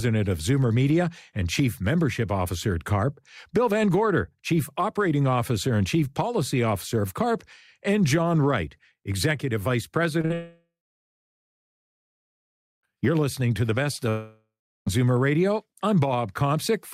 President of Zoomer Media and Chief Membership Officer at CARP, Bill VanGorder, Chief Operating Officer and Chief Policy Officer of CARP, and John Wright, Executive Vice President You're listening to the best of Zoomer Radio. I'm Bob Komsic for